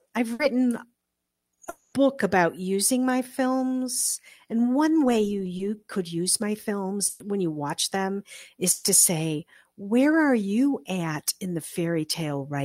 I've written book about using my films. And one way you you could use my films when you watch them is to say, where are you at in the fairy tale right